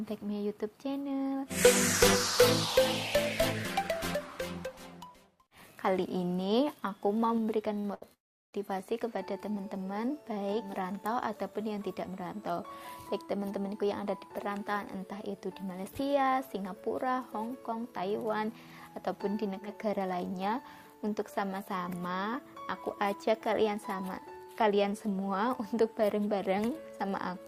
back my youtube channel Kali ini aku mau memberikan motivasi kepada teman-teman Baik merantau ataupun yang tidak merantau Baik teman-temanku yang ada di perantauan Entah itu di Malaysia, Singapura, Hong Kong, Taiwan Ataupun di negara lainnya Untuk sama-sama aku ajak kalian sama kalian semua untuk bareng-bareng sama